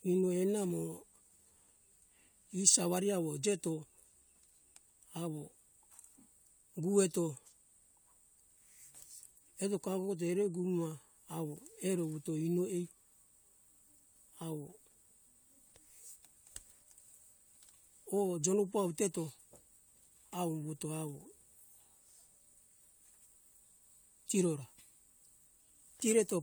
ino enamo e sawari awo jeto awo guweto eto kagote ere guma awo ero wuto ino ai awo oh jonupa uteto awo umbuto awo kirora tireto